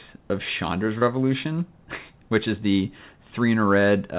of Chandra's Revolution, which is the three in a red,